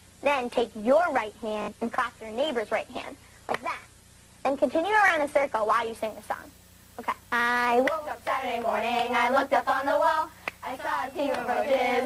Then take your right hand and clap your neighbor's right hand, like that. Then continue around a circle while you sing the song. Okay. I woke up Saturday morning, I looked up on the wall. I saw a team of roaches